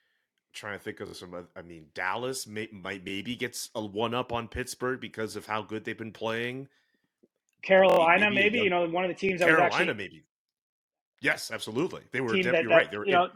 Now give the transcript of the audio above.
I'm trying to think of some. I mean, Dallas may, might maybe gets a one up on Pittsburgh because of how good they've been playing. Carolina, maybe, maybe you know one of the teams. Carolina, I was actually, maybe Yes, absolutely. They were. that, you're right. They were. You know, it,